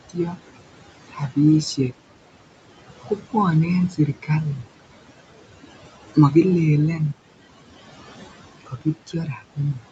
rabishek kobwone en serikali mogilelen kobetyo rabik